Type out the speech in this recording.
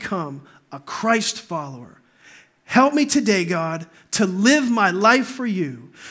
become a Christ follower. Help me today, God, to live my life for you,